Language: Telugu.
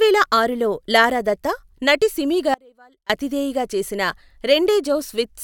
ఆరులో లారా దత్తా, నటి సిమి అతిథేయిగా చేసిన రెండెజౌస్ విత్